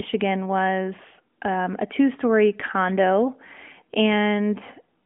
Michigan was um, a two story condo, and